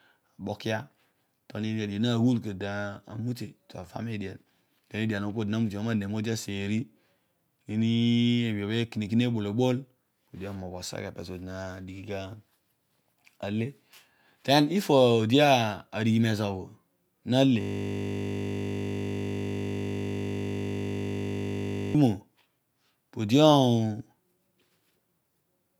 aobkia, may be adio na ghul kedio odi temute atu ava median kedio edian bho odi namutiom gha manem odi aseeri nini ibhi bho ekinikin ebolobol odi